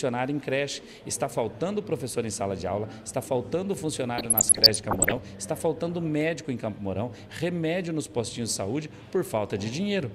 funcionário em creche. Está faltando professor em sala de aula, está faltando funcionário nas creches de Camorão, está faltando médico em Campo Mourão, remédio nos postinhos de saúde por falta de dinheiro.